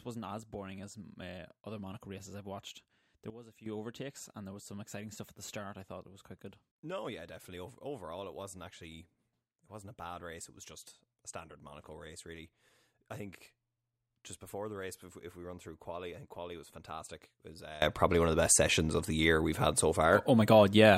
wasn't as boring as uh, other Monaco races I've watched. There was a few overtakes, and there was some exciting stuff at the start. I thought it was quite good. No, yeah, definitely. overall, it wasn't actually it wasn't a bad race. It was just a standard Monaco race, really. I think just before the race, if we run through quali, I think quali was fantastic. It was uh, probably one of the best sessions of the year we've had so far. Oh, oh my god, yeah,